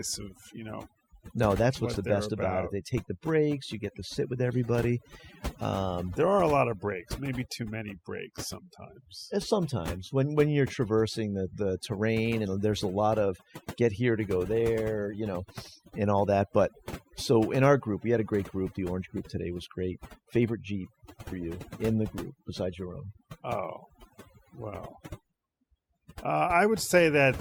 of, you know, no, that's what's what the best about. about. it. They take the breaks, you get to sit with everybody. Um, there are a lot of breaks, maybe too many breaks sometimes. Sometimes when when you're traversing the the terrain and there's a lot of get here to go there, you know, and all that. But so in our group, we had a great group. The orange group today was great. Favorite Jeep for you in the group besides your own? Oh, well. Uh, I would say that